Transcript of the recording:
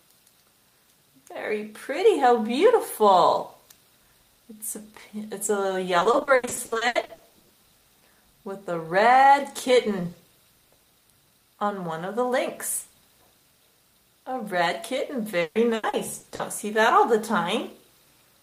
Very pretty. How beautiful. It's a, it's a yellow bracelet with a red kitten on one of the links. A red kitten, very nice. Don't see that all the time.